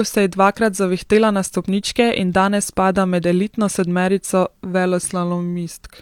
se je dvakrat zavihtela na stopničke in danes spada med elitno sedmerico veleslalomistk.